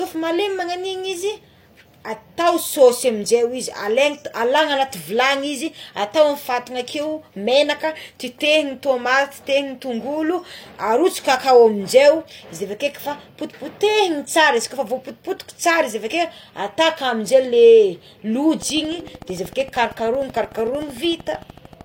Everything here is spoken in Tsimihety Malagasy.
ko efa malemy magnagn'igny izy atao sosy amizay ozy izy alaigna alagna anaty vilagny izy atao amy fatina akeo menaka tetehina tômaty tetehina tongolo arotsaka akao aminjeo izy avekeo potipotehina tsara izy ko voapotipotika tsara izy avakeo ataonjeo le lojy igny de izy avekeo karokaroigny karokaroigny vita.